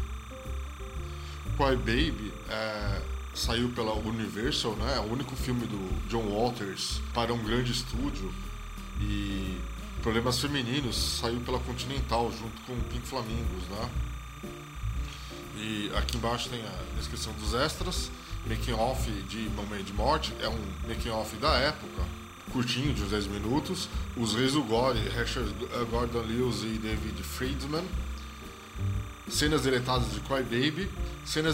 Cry é, saiu pela Universal, né? É o único filme do John Walters para um grande estúdio. E Problemas Femininos saiu pela Continental junto com Pink Flamingos, né? E aqui embaixo tem a descrição dos extras. Making off de Mamãe de Morte é um making off da época, curtinho, de uns 10 minutos. Os reis do Gore, Richard Gordon Lewis e David Friedman cenas deletadas de Cry Baby, cenas